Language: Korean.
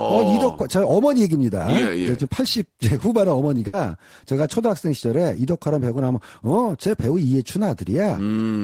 어 이덕화, 저 어머니 얘기입니다. 예, 예. 80 후반의 어머니가 제가 초등학생 시절에 이덕화란 배우 나면 어, 제 배우 이해춘 아들이야. 음.